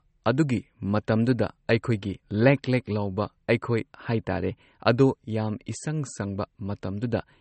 ꯑꯗꯨꯒꯤ ꯃꯇꯝꯗꯨꯗ ꯑꯩꯈꯣꯏꯒꯤ ꯂꯦꯛ ꯂꯦꯛ ꯂꯥꯎꯕ ꯑꯩꯈꯣꯏ ꯍꯥꯏꯇꯥꯔꯦ ꯑꯗꯣ ꯌꯥꯝ ꯏꯁꯪ ꯁꯪꯕ ꯃꯇꯝꯗꯨꯗ